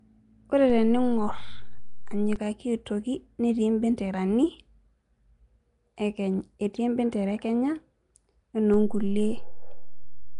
Ore tening'orr anyikaki aitoki, etii embendera Kenya okulie benderani